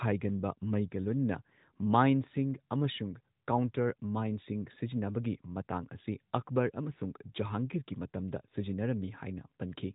ꯄꯣꯈꯥꯏꯒꯟꯕ ꯃꯩꯒ ꯂꯣꯏꯅꯅ ꯃꯥꯏꯟꯁꯤꯡ ꯑꯃꯁꯨꯡ ꯀꯥꯎꯟꯇꯔ ꯃꯥꯏꯟꯁꯤꯡ ꯁꯤꯖꯤꯟꯅꯕꯒꯤ ꯃꯇꯥꯡ ꯑꯁꯤ ꯑꯛꯕꯔ ꯑꯃꯁꯨꯡ ꯖꯍꯥꯡꯒꯤꯔꯒꯤ ꯃꯇꯝꯗ ꯁꯤꯖꯤꯟꯅꯔꯝꯃꯤ ꯍꯥꯏꯅ ꯄꯟꯈꯤ꯫